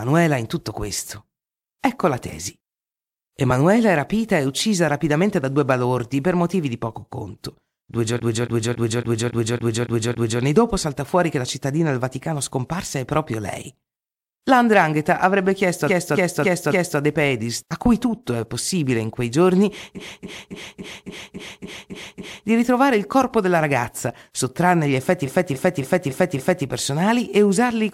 Emanuela in tutto questo? Ecco la tesi. Emanuela è rapita e uccisa rapidamente da due balordi per motivi di poco conto. Due giorni dopo salta fuori che la cittadina del Vaticano scomparsa è proprio lei. La Andrangheta avrebbe chiesto a De Pedis, a cui tutto è possibile in quei giorni, di ritrovare il corpo della ragazza, sottrarne gli effetti personali e usarli